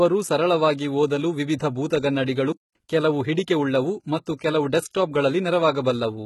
ಅವರು ಸರಳವಾಗಿ ಓದಲು ವಿವಿಧ ಭೂತಗನ್ನಡಿಗಳು, ಕೆಲವು ಹಿಡಿಕೆ ಉಳ್ಳವು, ಮತ್ತು ಕೆಲವು ಡೆಸ್ಕ್ಟಾಪ್ಗಳಲ್ಲಿ, ನೆರವಾಗಬಲ್ಲವು.